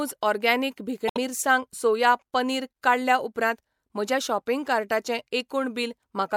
organic भिकणा मिरसांग soya paneer काडल्या उपरांत म्हज्या शॉपिंग कार्टाचें एकूण बिल म्हाका